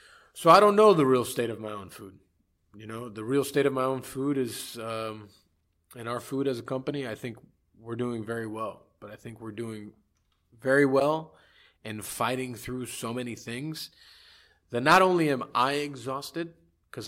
So I don't know the real state of my own food. You know, the real state of my own food is um, and our food as a company, I think we're doing very well. But I think we're doing very well and fighting through so many things that not only am I exhausted, because